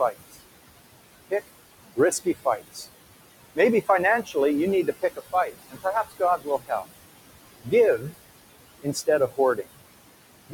fights. Pick risky fights. Maybe financially, you need to pick a fight, and perhaps God will help. Give instead of hoarding.